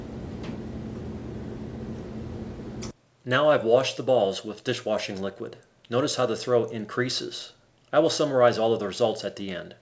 Now I've washed the balls with dishwashing liquid. Notice how the throw increases. I will summarize all of the results at the end.